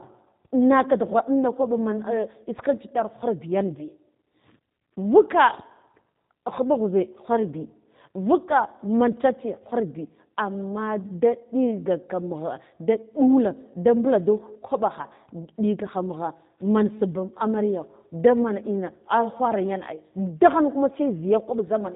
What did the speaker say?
nake dughwa ina kwaɓo man iskenci tar khwar bi yan bi vuka khuɓu guze khwarbi vuka min a chachi khwarbi amma da ɗigaka mugha da ɗula da mbulandu kwaɓa kha ɗigacha mugha men subha amarya da men ina ah kwara yan ai daghan kuma se ziya kwab za man